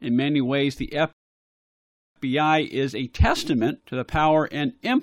in many ways, the FBI is a testament to the power and